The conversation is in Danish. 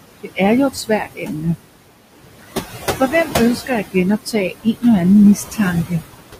det er jo et svært emne. For hvem ønsker at genoptage en eller anden mistanke,